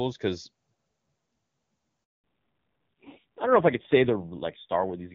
because I don't know if I could say the like Star Wars. These